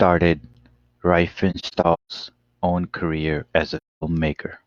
started Riefenstahl's own career as a filmmaker.